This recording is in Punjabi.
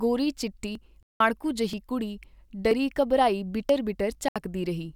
ਗੋਰੀ ਚਿੱਟੀ ਮਾੜਕੂ ਜਿਹੀ ਕੁੜੀ ਡਰੀ ਘਬਰਾਈ ਬਿਟਰ ਬਿਟਰ ਝਾਕਦੀ ਰਹੀ.